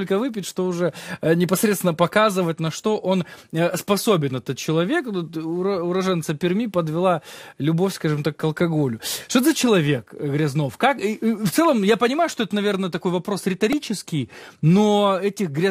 столько выпить, что уже э, непосредственно показывать, на что он э, способен этот человек. Э, уроженца Перми подвела любовь, скажем так, к алкоголю. Что это за человек, Грязнов? Как? в целом, я понимаю, что это, наверное, такой вопрос риторический, но этих